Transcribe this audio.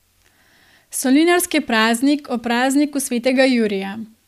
Solinarski praznik ob prazniku svetega Jurija.